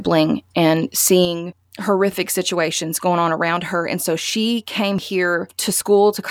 sibling and seeing horrific situations going on around her. And so she came here to school, to